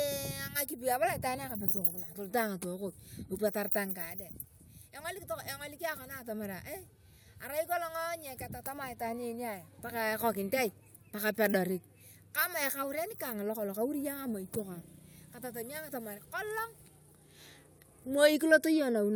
ngakipi abala itwan ayong kape tooku atoloto ayong atookak tupwatarta ngkaade engolik kola ayong atamar karai kolong ngeketatam ayong itwaan een pe ke kekinit aii pe kependerit ekauren kang lokolo alataun jik kongina abuu. Ekaas kong jik ngilo mam nobo ichire lo eponyi